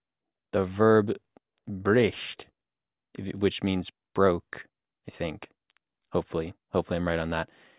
the verb bricht, which means broke, I think. Hopefully, hopefully I'm right on that.